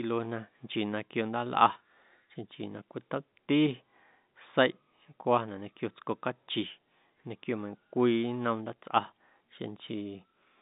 quiluena nchii na quio ndaalꞌa xeⁿ nchii na cweꞌ tomti seiꞌ nncwanaꞌ ñequio tsco cachi ñequio meiⁿncwii nnom ndaatsꞌa xeⁿ nchii.